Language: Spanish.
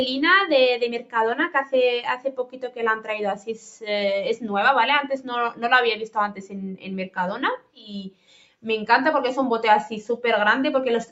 vaselina de, Mercadona que hace, hace poquito que la han traído, así eh, es, nueva, ¿vale? Antes no, no, la había visto antes en, en Mercadona y me encanta porque es un bote así súper grande, porque,